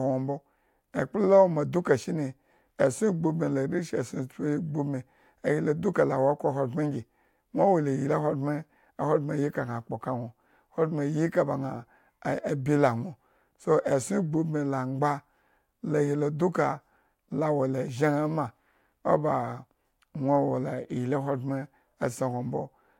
nwo mbo. Ekpla la wo ma shine esson gbubmi la rishin esson tpiayi gbubmi la rishin esson tpi ayi nwo wo la iyli ahogbren, ahogbren yi ka gna kpo ka anwo. Ahogbren yi ka ba ñaa bi ka la anwo, so, esson gbubmi la angbaa lo hi lo duka lawo laenzhen lo ma, o ba nwo owow la iyli ahogbren gno mbo